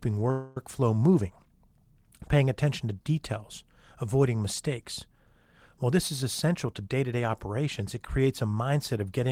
workflow moving, paying attention to details, avoiding mistakes. While this is essential to day to day operations, it creates a mindset of getting